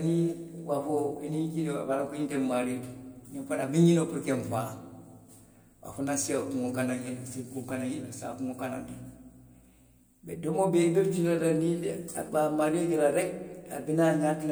niŋ wafoo, i niŋ kidoo a be a loŋ na ko ñiŋ nteŋ n maario ti a be ñiniŋo to puru ka n faa a fanaŋ se a kuŋo kanandi a se a kuŋo kanandi a se a kuŋo kanandi tumoo bee a be a maario je la rek, a bi naa a ñaatiŋo